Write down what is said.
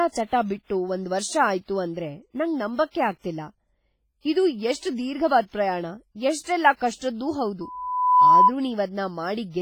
ಚಟ ಬಿಟ್ಟು ಒಂದ್‌ ವರ್ಷ ಆಯ್ತು ಅಂದ್ರೆ ನಂಗ್ ನಂಬಕ್ಕೇ ಆಗ್ತಿಲ್ಲ! ಇದು ಎಷ್ಟ್‌ ದೀರ್ಘವಾದ್‌ ಪ್ರಯಾಣ, ಎಷ್ಟೆಲ್ಲ ಕಷ್ಟದ್ದೂ ಹೌದು.. ಆದ್ರೂ ನೀವದ್ನ ಮಾಡಿ